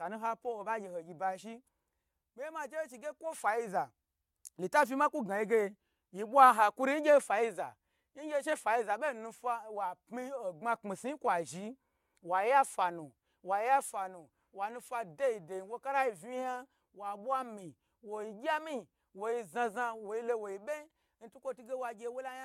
nha pwo hoba gye hogyiba shi miyi maje ho chige kwo fayi za litafi che ku gna yi ge yi bwa hakuri ngye fayi za ngye she fayi za ba nu fa wa pma ogba kpmi suyi kwa zhi waya fanu waya fanu wa nu fa dei dei n waka layi vna wa bwa wogya mi woi zna zna woi lo woi be ntukwo tige wagye wola yan